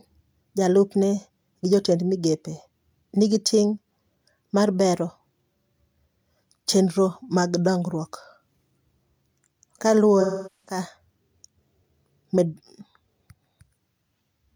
jalupne gi jotend migepe nigi ting' mar bero chenro mag dongruok. Kaluore